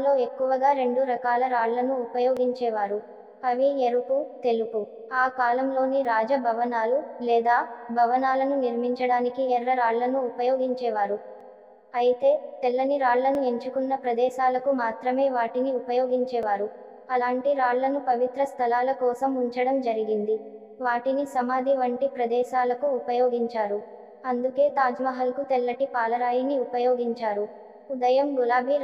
ఎక్కువగా రెండు రకాల రాళ్లను ఉపయోగించేవారు అవి ఎరుపు తెలుపు ఆ కాలంలోని రాజ భవనాలు లేదా భవనాలను నిర్మించడానికి ఎర్ర రాళ్లను ఉపయోగించేవారు అయితే తెల్లని రాళ్లను ఎంచుకున్న ప్రదేశాలకు మాత్రమే వాటిని ఉపయోగించేవారు అలాంటి రాళ్లను పవిత్ర స్థలాల కోసం ఉంచడం జరిగింది వాటిని సమాధి వంటి ప్రదేశాలకు ఉపయోగించారు అందుకే తాజ్మహల్కు తెల్లటి పాలరాయిని ఉపయోగించారు ఉదయం గులాబీ